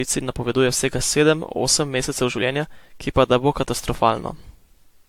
koaliciji napoveduje vsega sedem, osem mesecev življenja, ki pa da bo katastrofalno.